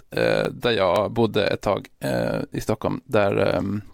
där jag bodde ett tag i Stockholm, där, ehm,